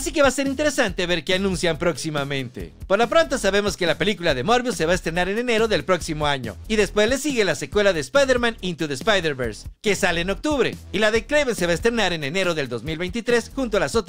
Así que va a ser interesante ver qué anuncian próximamente. Por lo pronto sabemos que la película de Morbius se va a estrenar en enero del próximo año, y después le sigue la secuela de Spider-Man Into the Spider-Verse, que sale en octubre, y la de Craven se va a estrenar en enero del 2023 junto a las